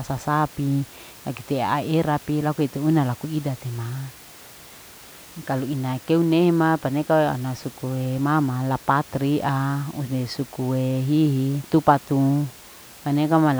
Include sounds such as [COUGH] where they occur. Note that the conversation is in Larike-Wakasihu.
sasapi lagi te aiera pi laku ite una laku ida te ma kalu ina keu ne ma paneka ana sukue mama la patri [HESITATION] une sukue hihi tupatu paneka ma